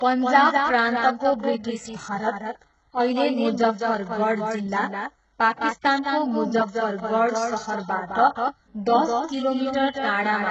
पन्जाब प्रान्तको ब्रिटिस भारत, अहिले मुजफ्फरगढ जिल्ला, पाकिस्तानको मुजफ्फरगढ सहरबाट दस किलोमिटर टाडामा